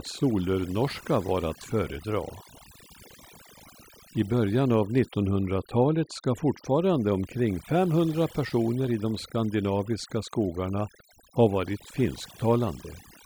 att solurnorska var att föredra? I början av 1900-talet ska fortfarande omkring 500 personer i de skandinaviska skogarna ha varit finsktalande.